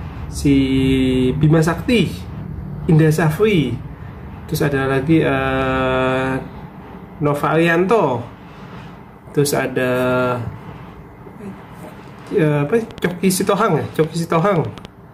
si Bima Sakti Indah Safri terus ada lagi uh, Nova Arianto terus ada uh, apa Coki Sitohang ya? Coki Sitohang